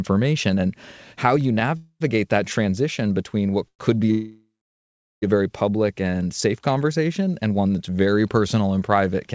information. And how you navigate that transition between what could be a very public and safe conversation and one that's very personal and private can